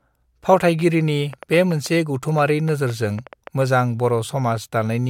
फावथायगिरिनि बे मोनसे गौथुमारि नोजोरजों मोजां बर समाज दानायनि